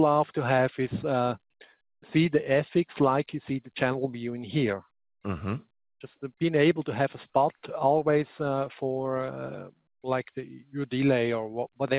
love to have is uh, see the ethics like you see the channel view in here. Mm-hmm. Just being able to have a spot always uh, for uh, like the, your delay or what, whatever